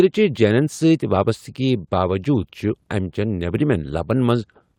مندرٕچہِ جینن سۭتۍ وابستگی باوجوٗد، چھِ امہِ چٮ۪ن نیٔبرِمٮ۪ن لبن منٛز